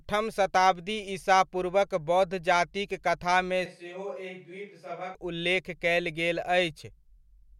छठम शताब्दी ईसा पूर्वक बौद्ध जातिक कथामे सेहो एहि द्वीपसभक उल्लेख कयल गेल अछि।